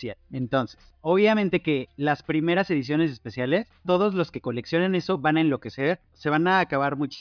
Entonces, obviamente que las primeras ediciones especiales, todos los que coleccionen eso van a enloquecer, se van a acabar muchísimo